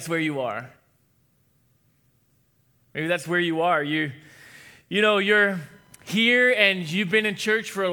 where you are. Maybe that's where you are. You you know, you're here and you've been in church for a